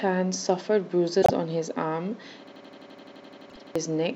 Tan suffered bruises on his arm his neck